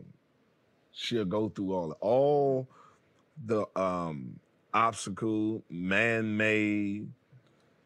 She'll go through all all the um obstacle, man-made